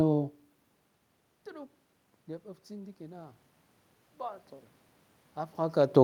duɗuk niya ɓat tsin ndikina da tsin ahfakam to